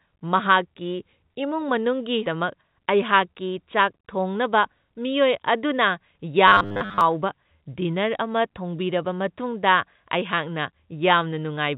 ꯃꯍꯥꯛꯀꯤ ꯏꯃꯨꯡ ꯃꯅꯨꯡꯒꯤ ꯃꯤꯑꯣꯏꯒꯤꯗꯃꯛ ꯑꯩꯍꯥꯛꯀꯤ ꯆꯥꯛ ꯊꯣꯡꯅꯕ ꯃꯤꯑꯣꯏ ꯑꯗꯨꯅ ꯌꯥꯝꯅ ꯍꯥꯎꯕ ꯗꯤꯅꯔ ꯑꯃ ꯊꯣꯡꯕꯤꯔꯕ ꯃꯇꯨꯡꯗ ꯑꯩꯍꯥꯛꯅ ꯌꯥꯝꯅ ꯅꯨꯡꯉꯥꯏꯕ